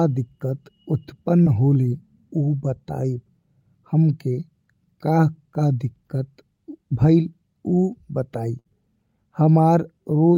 दिक्कत उत्पन्न होले ऊ बताइब। हमके का दिक्कत भइल ऊ बताइब हमार